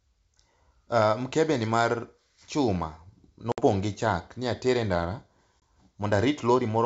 mkebeni mar chuma, nopong' gi chak ni ater e ndara mondo arit lori mondo